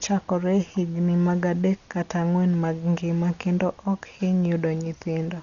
chakore e higini mag adek kata ang'wen mag ngima, kendo ok hiny yudo nyithindo.